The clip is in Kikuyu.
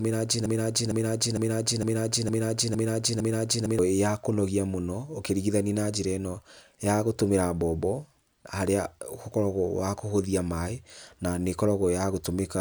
ĩya kũnogia mũno ũkĩringithania na njĩra ĩno ya gũtũmĩra mbombo harĩa ũkoragwo wa kũhũthia maĩ na nĩkoragwo ya gũtũmĩka